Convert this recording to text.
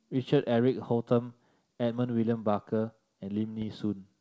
Richard Eric Holttum Edmund William Barker and Lim Nee Soon